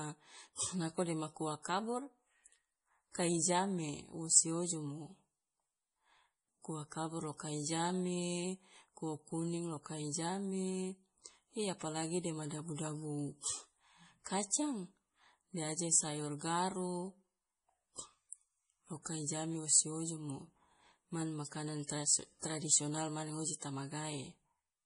nako dema kua kabur kai jame wosi ojomo, kua kabur loka i jame, kua kuning lako i jame, e apalagi dema dabu dabu kacang, de aje sayor garu, loka i jame wo si ojomo, man- makanan tras tradisional mane ngoji ta magae